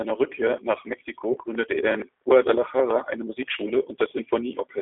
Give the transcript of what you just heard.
seiner Rückkehr nach Mexiko gründete er in Guadalajara eine Musikschule und das Sinfonieorchester.